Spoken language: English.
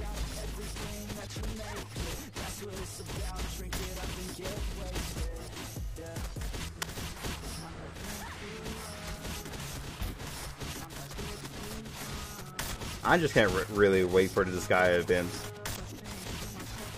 I just can't really wait for the sky event.